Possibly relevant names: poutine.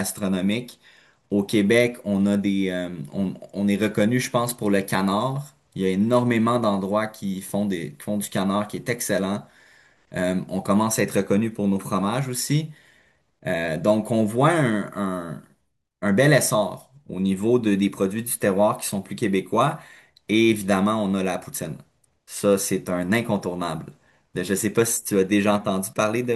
gastronomique. Au Québec, on a des, euh, on, on est reconnu, je pense, pour le canard. Il y a énormément d'endroits qui font des, qui font du canard qui est excellent. Euh, on commence à être reconnu pour nos fromages aussi. Euh, donc, on voit un, un- un bel essor au niveau de- des produits du terroir qui sont plus québécois. Et évidemment, on a la poutine. Ça, c'est un incontournable. Je ne sais pas si tu as déjà entendu parler de